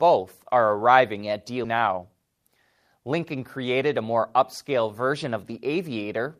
both are arriving at dealers now. Lincoln created a more upscale version of the Aviator